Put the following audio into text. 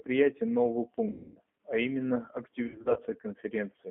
мероприятий нового пункта, а именно: активизация Конференции.